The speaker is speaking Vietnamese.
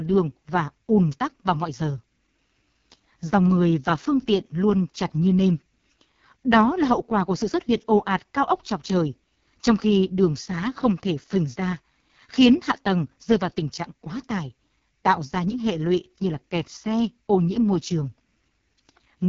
đường và ùn tắc vào mọi giờ. Dòng người và phương tiện luôn chặt như nêm. Đó là hậu quả của sự xuất hiện ồ ạt cao ốc chọc trời, trong khi đường xá không thể phình ra, khiến hạ tầng rơi vào tình trạng quá tải, tạo ra những hệ lụy như là kẹt xe, ô nhiễm môi trường.